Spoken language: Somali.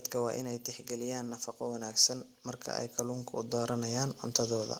Dadku waa inay tixgeliyaan nafaqo wanaagsan marka ay kalluunka u dooranayaan cuntadooda.